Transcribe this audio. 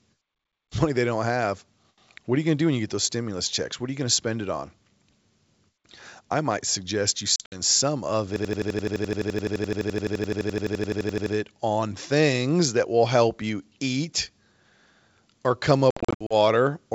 money they don't have. What are you going to do when you get those stimulus checks? What are you going to spend it on? I might suggest you spend some of it on things that will help you eat or come up with water